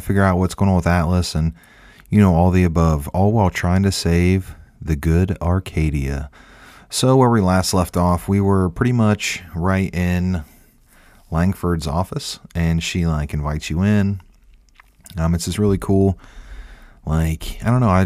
figure out what's going on with Atlas and, you know, all the above, all while trying to save the good Arcadia. So, where we last left off, we were pretty much right in Langford's office, and she, like, invites you in. Um, it's just really cool like, I don't know. I